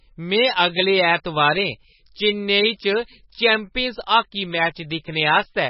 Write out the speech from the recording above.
में अगले ऐतबारें चेन्नई च चैंपियंस हाकी मैच दिक्खने आस्तै